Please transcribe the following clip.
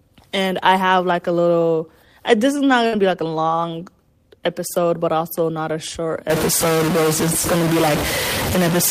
and I have like a little. Uh, this is not gonna be like a long episode, but also not a short episode. But it's just gonna be like an episode where